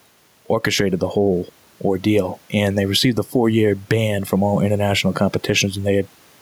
orchestrated the whole ordeal, and they received a four year ban from all international competitions, and they had